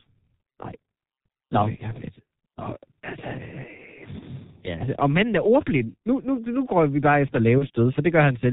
Nej. Nå. No. Jørgen Let. Og, altså, øh, Ja. Altså, og manden er ordblind. Nu, nu, nu går vi bare efter lave stød, for det gør han selv